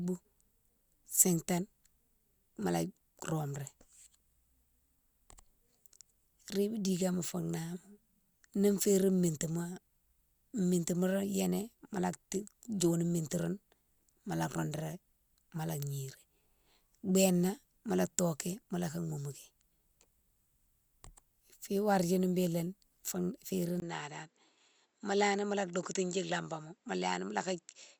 sintane mola rome ri, ribe dikéma fou nah ma, ni férine mitima, mitima ni yini mola dioune mitirounne mola roudughi mola gnighi. Bénan mola toki mola ka moumou ki, fi ware younne bélé foune féri nah dane, mo léni mola dokétidji lambama, mo léni mo loka